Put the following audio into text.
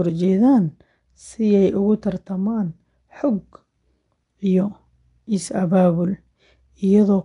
horjeedaan si ay ugu tartamaan xoog iyo is abaabul, iyadoo